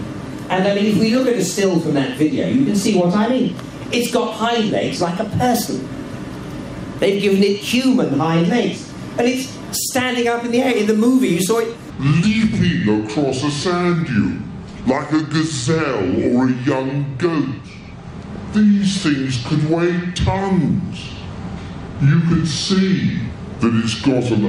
And I mean, if we look at a still from that video, you can see what I mean. It's got hind legs like a person. They've given it human hind legs. And it's standing up in the air. In the movie, you saw it leaping across a sand dune, like a gazelle or a young goat. These things could weigh tons you can see that it's got an